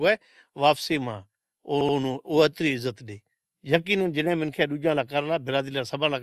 اتری عزت ڈے یقینن جناں منکھاں ڈوجاں لا کرلا اے برادری لا سبھاں لا